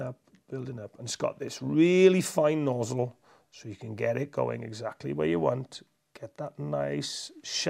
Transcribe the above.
up, building up. And it's got this really fine nozzle, so you can get it going exactly where you want. Get that nice